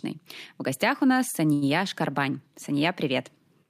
В гостях у нас Сания Шкарбань. Сания, привет!